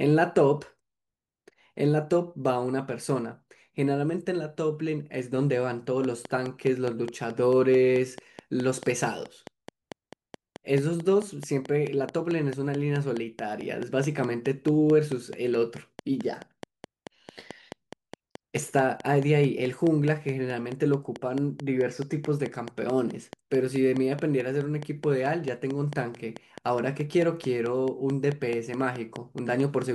en la top, en la top va una persona. Generalmente en la top lane es donde van todos los tanques, los luchadores, los pesados. Esos dos siempre, la top lane es una línea solitaria, es básicamente tú versus el otro y ya. Está ahí de ahí el jungla, que generalmente lo ocupan diversos tipos de campeones. Pero si de mí dependiera hacer un equipo ideal, ya tengo un tanque. Ahora que quiero, quiero un DPS mágico, un daño por